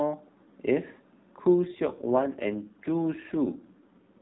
Ef Khoo Seok Wan and Zhu Xu